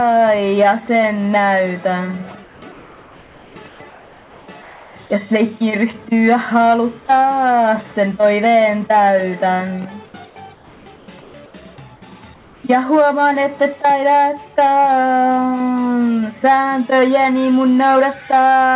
ja sen näytän. Jos leikki ryhtyä haluttaa, sen toiveen täytän. Ja huomaan, että taidattaa sääntöjäni mun noudattaa